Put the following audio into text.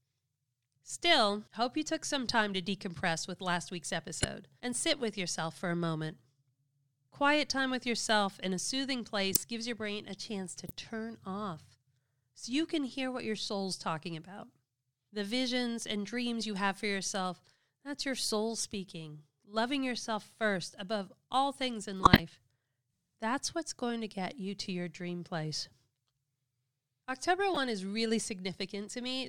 Still, hope you took some time to decompress with last week's episode and sit with yourself for a moment. Quiet time with yourself in a soothing place gives your brain a chance to turn off so you can hear what your soul's talking about. The visions and dreams you have for yourself, that's your soul speaking loving yourself first above all things in life, that's what's going to get you to your dream place. October 1 is really significant to me